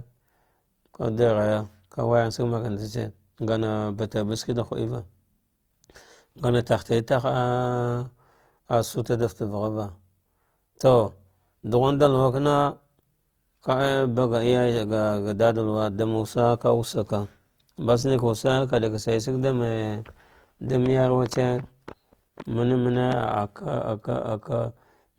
vadarghaya ka wainesagh markaranta tsa ngana batar ba shiki da imfeva, ana tahteri yah ah ahsuta daf ta va hufeva, ana tahtei tah suta daftava ghava to ɗaghumɗa kauwa kana ka ie baa ayay ga ɗaɗa uwa dam wusa ka wusaka mbasnika wusa kadeka ɗa sawesag ɗa mbe yarw